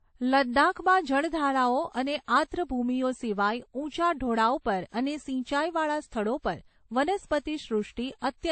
લદ્દાખમાં જળધારાઓ અને આદ્રભૂમિઓ સિવાય, ઊંચા ઢોળાવ પર અને સિંચાઈવાળા સ્થળો પર વનસ્પતિ સૃષ્ટિ